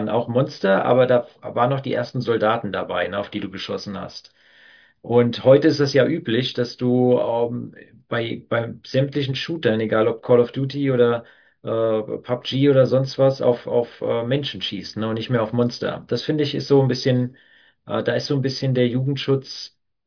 auch Monster, aber da waren noch die ersten Soldaten dabei, ne, auf die du geschossen hast. Und heute ist es ja üblich, dass du ähm, bei, bei sämtlichen Shootern, egal ob Call of Duty oder äh, PUBG oder sonst was, auf, auf äh, Menschen schießt, ne, und nicht mehr auf Monster. Das finde ich ist so ein bisschen, äh, da ist so ein bisschen der Jugendschutz